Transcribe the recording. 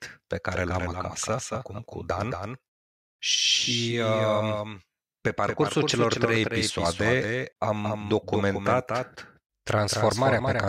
pe care l-am acasă, acum cu Dan, și uh, pe parcursul celor trei episoade am documentat transformarea pe